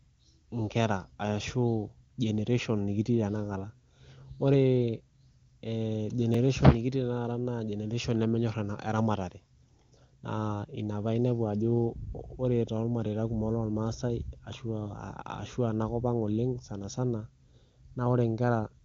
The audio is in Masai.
tenkaraki generation nikitii amu generation nemenyor eramatare naa ena pee enepu Ajo ore to mareita loo irmaasai ashu Tena kop eng sanisana ore enkera